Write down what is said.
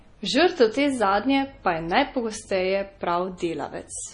Žrtev te zadnje pa je najpogosteje prav delavec.